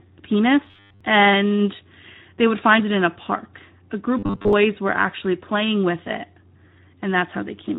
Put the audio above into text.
penis and they would find it in a park. A group of boys were actually playing with it and that's how they came